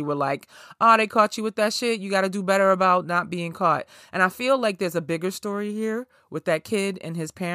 were like, "Oh, they caught you with that shit. You got to do better about not being caught." And I feel like there's a bigger story here with that kid and his